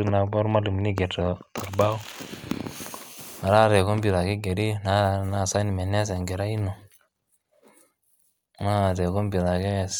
naapuo irmalimuni aiger te torbao etaa te komputa ake igeri naa te naa assignment nees enkerai ino naa te komputa ake ees